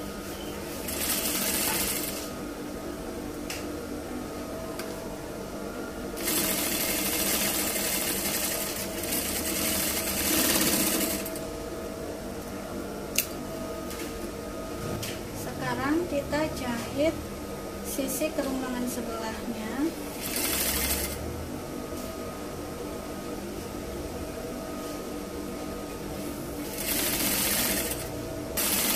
sisi kerongkongan sebelah